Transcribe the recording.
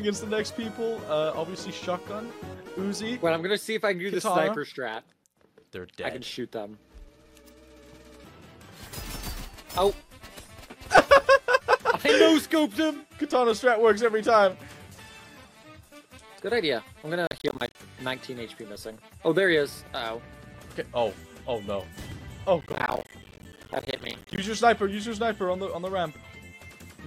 against the next people. Uh, obviously, shotgun. Uzi. Well, I'm going to see if I can do Katana. the sniper strat. They're dead. I can shoot them. Oh. I no scoped him. Katana strat works every time. Good idea. I'm gonna heal my 19 HP missing. Oh, there he is. Uh oh. Okay. Oh. Oh no. Oh god. Ow. That hit me. Use your sniper. Use your sniper on the on the ramp.